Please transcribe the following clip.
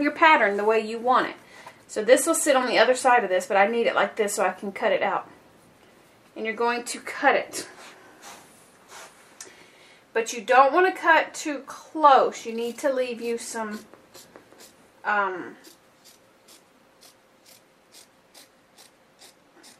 your pattern the way you want it. So this will sit on the other side of this, but I need it like this so I can cut it out. And you're going to cut it. But you don't want to cut too close. You need to leave you some um,